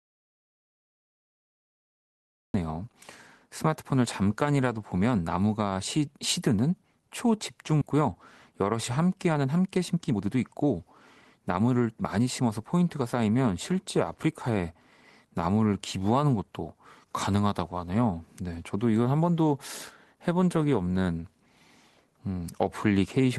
하네요. 스마트폰을 잠깐이라도 보면 나무가 시, 시드는 초집중 있고요. 여럿이 함께하는 함께 심기 모드도 있고 나무를 많이 심어서 포인트가 쌓이면 실제 아프리카에 나무를 기부하는 것도 가능하다고 하네요. 네, 저도 이건 한 번도 해본 적이 없는 음, 어플리케이션이고